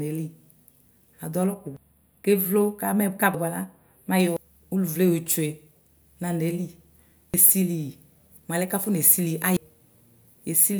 nanɛlɩ mesɩlɩ mʋ alɛ kafɔnesɩlɩ ayɛ esɩlɩ